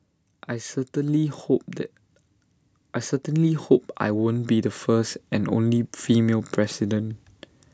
I certainly hope that I certainly hope I won't be the first and only female president